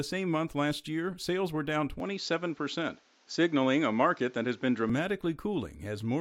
same month last year, sales were down 27%, signaling a market that has been dramatically cooling as